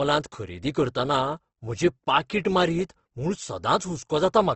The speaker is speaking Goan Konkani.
मॉलांत खरेदी करतना म्हजें पाकीट मारीत म्हूण सदांच हुसको जाता